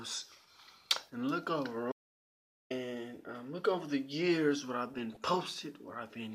and look over and um, look over the years what I've been posted, what I've been